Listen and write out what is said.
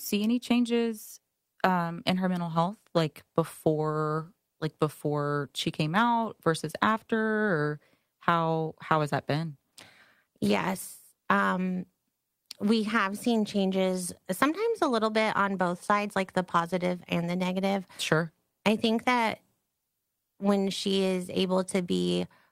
see any changes um, in her mental health, like before, like before she came out versus after, or how how has that been? Yes. Um, we have seen changes sometimes a little bit on both sides, like the positive and the negative. Sure. I think that when she is able to be